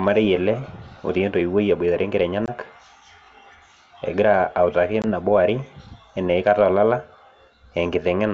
Olmarei ele, otii entoiwoi aboitare inkera enyanak, ekira autaki nabo ware, enaa eikata oolala, aa enkitengena